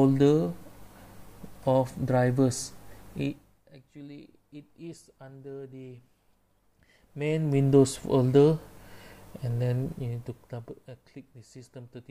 of drivers it actually it is under the main windows folder and then you need to double, uh, click the system